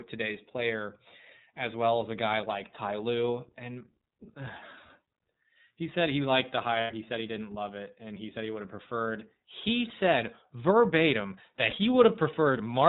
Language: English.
today's player as well as a guy like Ty Lue. And uh, he said he liked the hire. He said he didn't love it, and he said he would have preferred. He said verbatim that he would have preferred Mark